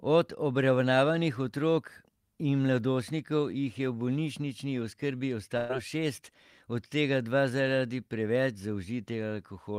Od obravnavanih otrok in mladostnikov jih je v bolnišnični oskrbi ostalo šest, od tega dva zaradi preveč zaužitega alkohola.